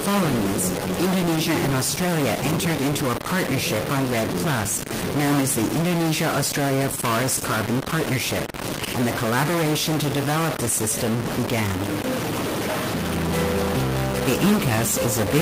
Following this, Indonesia and Australia entered into a partnership on REDD Plus, known as the Indonesia Australia Forest Carbon Partnership, and the collaboration to develop the system began. The INCAS is a big